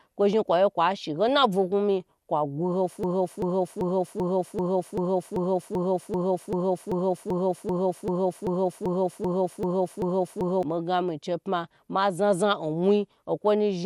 ko zhni koye ko shi na bwukomi kwa gwuho fwuwa mi gna mi chei pma ma zhnazhna omwui o konu